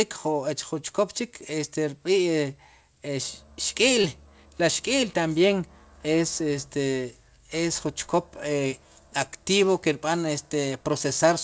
chjun chkop chik rb'i'este xk'il la xk'il también es este es jun chkop activo kirb'an procesar